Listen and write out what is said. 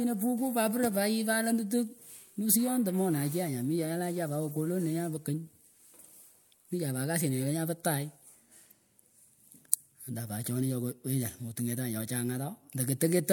tinah pukuh pat prah pat yih pat la tuph nusyondah monachangah michah nyolachah pa ukoloni lenyaeh pa kany mihchah pat kasinechoh lenyae pah tagh andah pah chonih chokoh wechara motingetay chochang ngat ooh teketasai